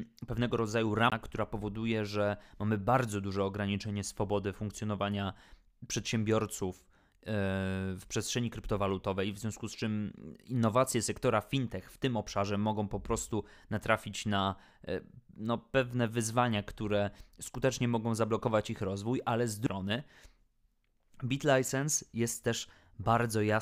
pewnego rodzaju rama która powoduje, że mamy bardzo duże ograniczenie swobody funkcjonowania przedsiębiorców w przestrzeni kryptowalutowej, w związku z czym innowacje sektora fintech w tym obszarze mogą po prostu natrafić na e, no, pewne wyzwania, które skutecznie mogą zablokować ich rozwój, ale z strony BitLicense jest też bardzo